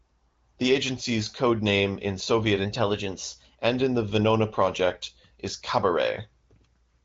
The agency's code name in Soviet intelligence and in the Venona project is "Cabaret".